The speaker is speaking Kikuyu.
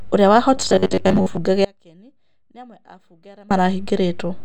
ũrĩa wahotĩre gĩtĩ kĩa mũbũnge kĩa marahĩngĩrĩtwo